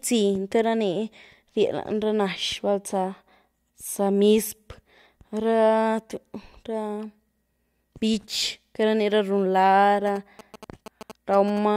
bargídybziny, raní ríeh lanyí ra nazh, bal zá míspr' ra tu bích raní ra run laáh, raumaa